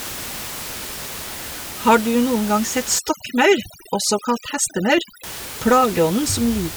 Har du noen gang sett stokkmaur, også kalt hestemaur, plageånden som liker